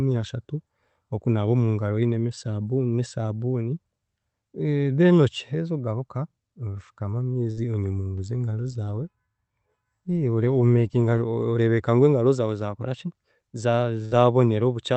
makumyashatu okunaaba omu ngaro oinemu esaabuni n'esaabundi then okiheza ogaruka oshukamu amiizi omunyunguza engaro zaawe, omekinga ore- oreebeka ngu engaro zaawe zaakoraki za- zaabonera obukya